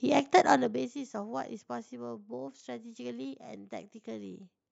he acted on the basis of what is possible both strategically and tactically